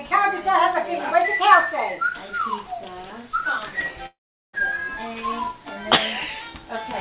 cow does not have a finger. What's the cow say? A pizza. then,